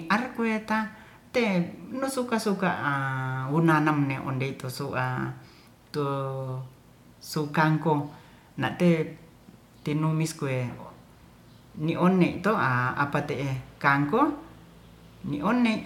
niar kue ta te na suka-suka wunanam ne ondei tusua tu sukangkong na te tinumis koe ni one to a apate'e kangking mi one